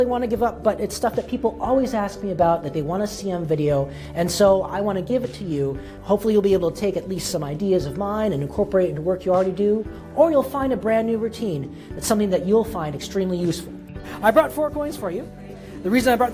want to give up, but it's stuff that people always ask me about that they want to see on video, and so I want to give it to you. Hopefully, you'll be able to take at least some ideas of mine and incorporate into work you already do, or you'll find a brand new routine. that's something that you'll find extremely useful. I brought four coins for you. The reason I brought